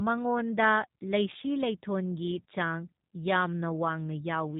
ꯃꯉꯣꯟꯗ ꯂꯩꯁꯤ ꯂꯩꯊꯣꯟꯒꯤ ꯆꯥꯡ ꯌꯥꯝꯅ ꯋꯥꯡꯅ ꯌꯥꯎꯢ꯫